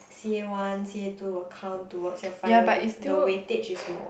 c_a one c_a two will count towards your final grade the weightage is more